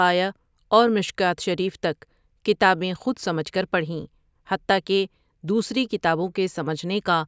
قایہ اور مشکوٰۃ شریف تک کتابیں خود سمجھ کر پڑھیں حتٰی کہ دوسری کتابوں کے سمجھنے کا